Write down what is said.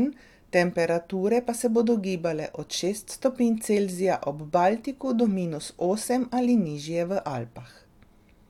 temperature pa se bodo gibale od šest stopinj Celzija ob Baltiku do minus osem ali nižje v Alpah.